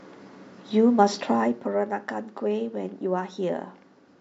you must try Peranakan Kueh when you are here